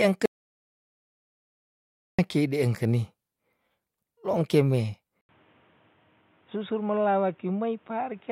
ngkeni kei dei engkeni? Loongkeme susur mela wakimoi pa reken